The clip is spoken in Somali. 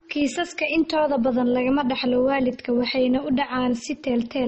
Kiisaska intooda badan lagama dhaxlo waalidka waxayna u dhacaan si teel-teel